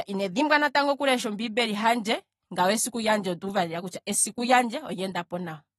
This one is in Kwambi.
ine dhimbwa natango okulesha ombiimbeli handje, ngano esiku lyandje onduuva lela kutya olyeendapo nawa.